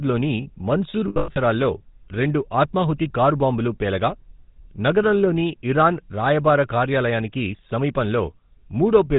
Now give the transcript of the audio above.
మన్సూర్ పరిసరాల్లో రెండు ఆత్మాహుతి కారు బాంబులు పేలగా, నగరంలోని ఇరాన్ రాయబార కార్యాలయానికి సమీపంలో మూడో